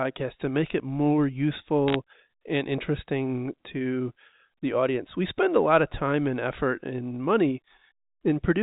podcast to make it more useful and interesting to the audience. We spend a lot of time and effort and money in producing